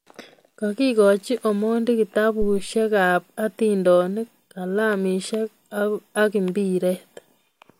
Kagigooch Omondi kitabushek kab hatindonik, kalamushek ago mpiret